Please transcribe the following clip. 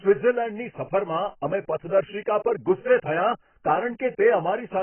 સ્વિટ્ઝર્લૅન્ડની સફર પર અમે પથદર્શિકા પર ગુસ્સે થયા કારણ કે તે અમારી